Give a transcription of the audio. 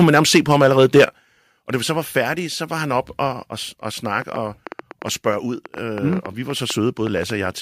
man nærmest se på ham allerede der. Og det så var færdig, så var han op og, og, og snakke og, og spørge ud, øh, mm. og vi var så søde, både Lasse og jeg, til